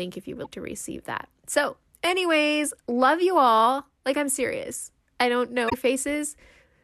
link if you would to receive that. So, anyways, love you all. Like, I'm serious. I don't know faces,